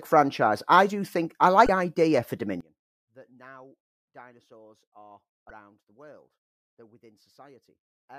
franchise, I do think I like idea for Dominion that now dinosaurs are around the world, they're within society.